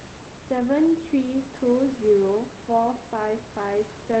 seven three two zero four five five